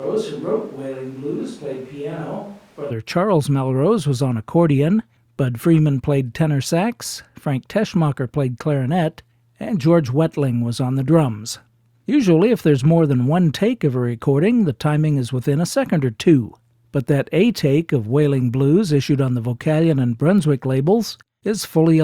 who wrote Wailing Blues, played piano. Brother Charles Melrose was on accordion. Bud Freeman played tenor sax. Frank Teschmacher played clarinet. And George Wettling was on the drums. Usually, if there's more than one take of a recording, the timing is within a second or two. But that A take of Wailing Blues issued on the Vocalion and Brunswick labels is fully